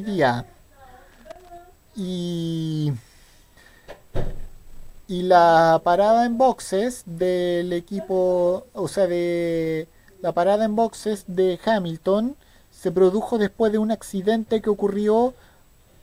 día. Y la parada en boxes del equipo, o sea, de la parada en boxes de Hamilton se produjo después de un accidente que ocurrió